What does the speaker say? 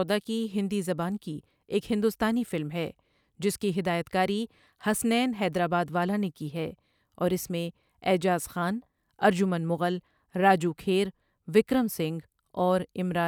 چودہ کی ہندی زبان کی ایک ہندوستانی فلم ہے جس کی ہدایت کاری حسنین حیدرآباد والا نے کی ہے، اور اس میں اعجاز خان، ارجمن مغل، راجو کھیر، وکرم سنگھ، اور عمران